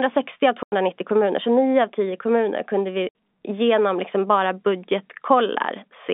260 av 290 kommuner, så 9 av 10 kommuner kunde vi genom liksom bara budgetkollar se